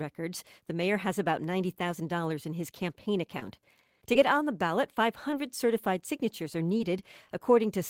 records, the mayor has about $90,000 in his campaign account. To get on the ballot, 500 certified signatures are needed. According to